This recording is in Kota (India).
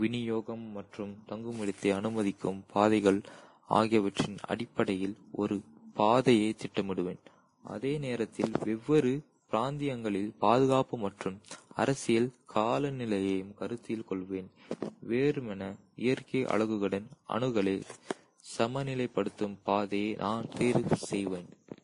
மறுவிநியோகம் மற்றும் தங்குமிடத்தை அனுமதிக்கும் பாதைகள் ஆகியவற்றின் அடிப்படையில் ஒரு பாதையை திட்டமிடுவேன், அதே நேரத்தில் வெவ்வேறு பிராந்தியங்களில் பாதுகாப்பு மற்றும் அரசியல் காலநிலையையும் கருத்தில் கொள்வேன். வெறுமனே, இயற்கை அழகுடன் அணுகலை சமநிலைப்படுத்தும் பாதையை நான் தேர்வு செய்வேன்.